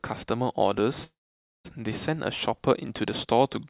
customer orders they send a shopper into the store to